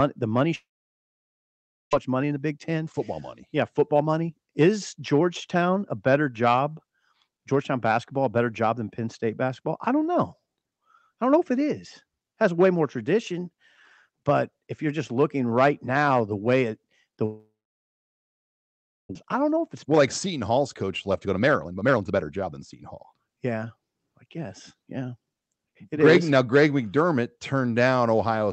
the money much money in the Big Ten. Football money. Yeah, football money. Is Georgetown a better job? Georgetown basketball a better job than Penn State basketball? I don't know. I don't know if it is. It has way more tradition, but if you're just looking right now, the way it the I don't know if it's well. Like Seton Hall's coach left to go to Maryland, but Maryland's a better job than Seton Hall. Yeah, I guess. Yeah. It Greg, is. now Greg McDermott turned down Ohio